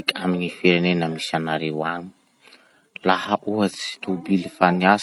amy gny firenena misy anareo agny? Laha ohatsy tobily fa niasa,